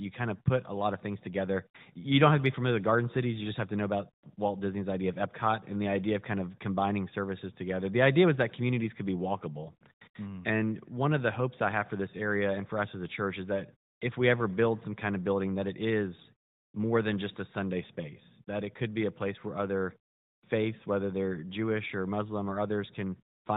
you kind of put a lot of things together. You don't have to be familiar with garden cities, you just have to know about Walt Disney's idea of Epcot and the idea of kind of combining services together. The idea was that communities could be walkable. Mm. And one of the hopes I have for this area and for us as a church is that if we ever build some kind of building that it is more than just a Sunday space, that it could be a place where other faiths, whether they're Jewish or Muslim or others can